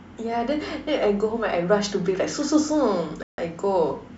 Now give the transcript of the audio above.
yeah then then I go home right I rush to bed like I go